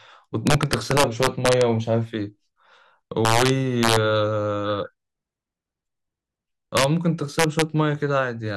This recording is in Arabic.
وممكن تغسلها بشوية مية ومش عارف ايه و اه آه، ممكن تغسلها بشوية مية كده عادي يعني